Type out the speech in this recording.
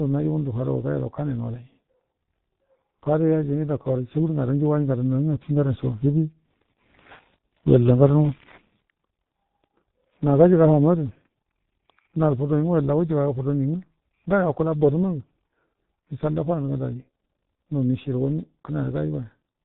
nayi ngundu fadanga gayalau ranai nawalai kwadə yajai nga ida kawalai shugur ngadanju wai ngadanai aga affi ngadancho hibi wella ngadango na gajiga ha ma də nal fudoyu nga wellago ijigagə fudo nin nga ngaya ngayo akula bodə mangə ishal dafaranga daji nunishi rugo nənainə gaigoya